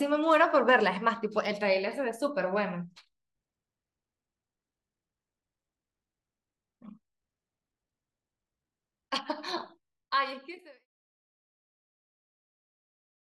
me muero por verla, es más, tipo, el trailer se ve súper bueno. Ay, es que se- es súper cuchi.